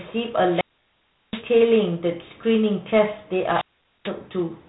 receive a detailing the screening tests they are entitled to